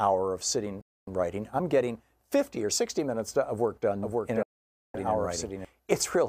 hour of sitting and writing, I'm getting 50 or 60 minutes of work done in an sitting and writing. It's really